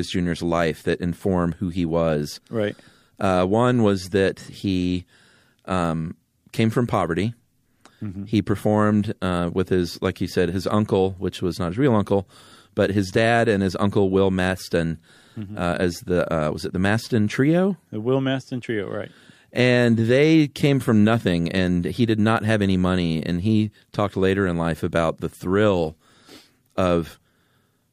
Jr.'s life that inform who he was. Right. Uh, one was that he um, came from poverty. Mm-hmm. He performed uh, with his, like you said, his uncle, which was not his real uncle, but his dad and his uncle Will Mastin mm-hmm. uh, as the uh, was it the Mastin Trio? The Will Mastin Trio, right? And they came from nothing, and he did not have any money. And he talked later in life about the thrill of